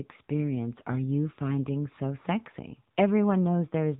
experience are you finding so sexy? Everyone knows there is